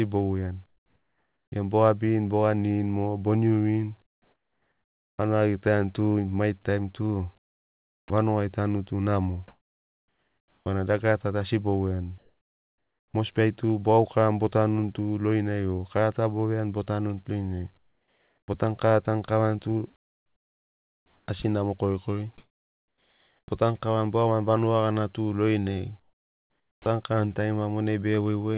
bo voiani gemu bo gabirini bo ganirini mogo bo niurini auna agitaiani tu mai taimi tu vanugai tanu tu namo korana dagarata tu asi bo voiani mosbi ai tu bo gaukarani bo tanuni tu lorinai o karata bo veiani botanuni tu lorinai. Bo tanu kava tanu kavani tu asi namo korikori botanu kavani bo iagomani vanuga gana tu lorinai botanu kavani tarima monai bege voivoini